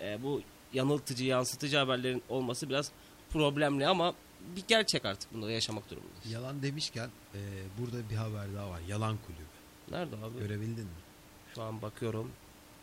e, bu yanıltıcı yansıtıcı haberlerin olması biraz problemli ama bir gerçek artık bunları yaşamak durumunda. Yalan demişken e, burada bir haber daha var. Yalan kulübü. Nerede abi? Görebildin mi? Şu an bakıyorum.